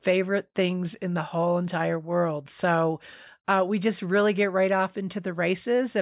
favorite things in the whole entire world. So, uh, we just really get right off into the races. And